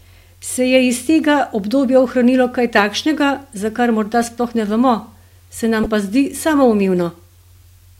Se je iz tega obdobja ohranilo kaj takšnega, za kar morda sploh ne vemo, se nam pa zdi samoumevno?